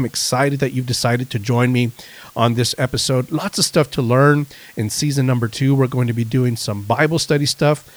excited that you've decided to join me on this episode. Lots of stuff to learn in season number two. We're going to be doing some Bible study stuff,